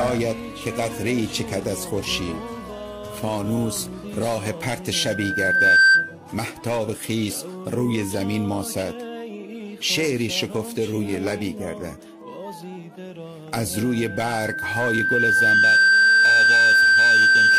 شاید که قطره چکد از خورشید فانوس راه پرت شبی گردد محتاب خیز روی زمین ماسد شعری شکفته روی لبی گردد از روی برگ های گل زنبق های گم